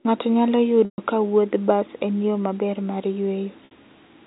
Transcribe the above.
Ng'ato nyalo yudo ka wuodh bas en yo maber mar yueyo.